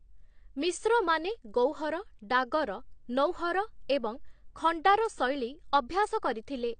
ମିଶ୍ରମାନେ ଗୌହର, ଡାଗର, ନୌହର ଏବଂ ଖଣ୍ଡାର ଶୈଳୀ ଅଭ୍ୟାସ କରିଥିଲେ ।